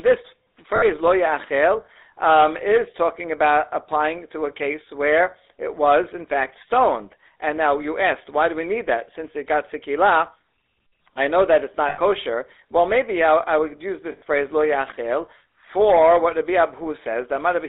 this phrase loya achel um, is talking about applying to a case where it was in fact stoned. And now you asked, why do we need that? Since it got sikila, I know that it's not kosher. Well, maybe I, I would use this phrase loya achel for what Rabbi Abhu says, Amar Rabbi